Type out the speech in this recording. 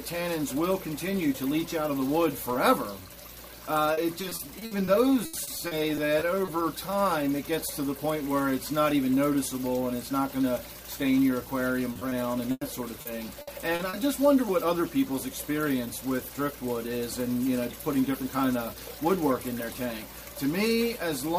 tannins will continue to leach out of the wood forever, uh, it just, even those say that over time it gets to the point where it's not even noticeable and it's not going to stain your aquarium brown and that sort of thing. And I just wonder what other people's experience with driftwood is and, you know, putting different kind of woodwork in their tank. To me, as